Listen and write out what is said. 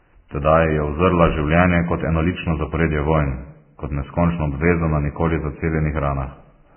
Tedaj je uzrla življenje kot enolično zaporedje vojn, kot neskončno obvezo na nikoli zaceljenih ranah.